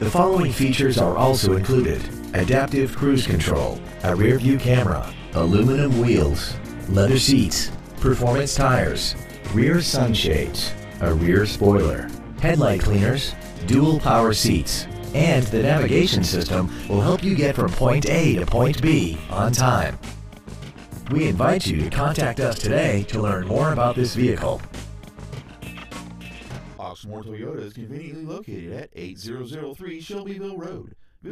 The following features are also included. Adaptive cruise control, a rear view camera, aluminum wheels, leather seats, performance tires, rear sunshades, a rear spoiler, headlight cleaners, dual power seats, and the navigation system will help you get from point A to point B on time. We invite you to contact us today to learn more about this vehicle. Oxmoor Toyota is conveniently located at 8003 Shelbyville Road.